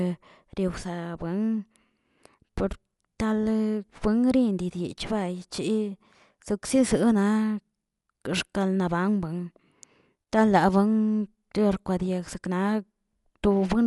rwsawen por tale ngrin dirich bayechi soksisosna axkanabamblan, talabuen ker kwadie sekna to buen